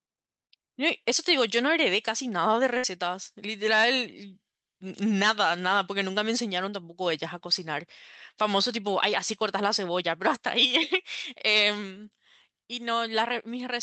Yo- eso te digo, yo no heredé casi nada de recetas, literal, n- nada, nada, porque nunca me enseñaron tampoco ellas a cocinar. Famoso tipo, ay, así cortas la cebolla, pero hasta ahí. Em, y no, las re- mis